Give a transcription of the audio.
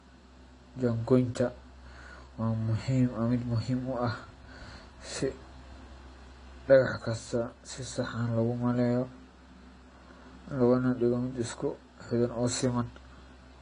jaangooynta waa mid muhiim u ah si dhagax kasta si sax ah loogu meeleeyo, loogana dhigo mid isku xidhan oo siman.